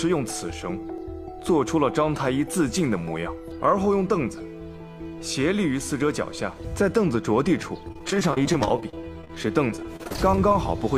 是用此绳，做出了张太医自尽的模样，而后用凳子，斜立于死者脚下，在凳子着地处支上一支毛笔，使凳子刚刚好不会